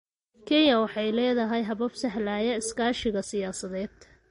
Kenya waxay leedahay habab sahlaya iskaashiga siyaasadeed.